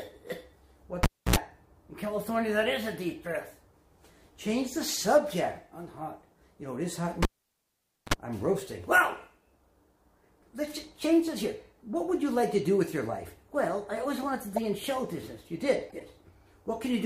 What's that? In California, that is a deep breath. Change the subject. I'm hot. You know, it is hot in I'm roasting. Wow! Let's just, here. What would you like to do with your life? Well, I always wanted to be in show business. You did, yes. What can you